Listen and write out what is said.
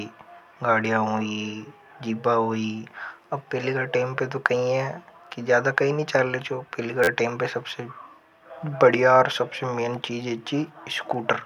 गाड़िया होई, जिपा होई, अब पहले के टाइम पे तो कही है कि ज्यादा कही नहीं चाल जाओ। पहले के टाइम पे सबसे बढ़िया और सबसे मेन चीज है जी स्कूटर